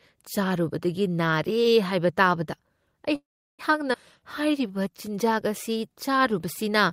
ꯆꯥꯔꯨꯕꯗꯒꯤ ꯅꯥꯔꯦ ꯍꯥꯏꯕ ꯇꯥꯕꯗ ꯑꯩꯍꯥꯛꯅ ꯍꯥꯏꯔꯤꯕ ꯆꯤꯟꯖꯥꯛ ꯑꯁꯤ ꯆꯥꯔꯨꯕꯁꯤꯅ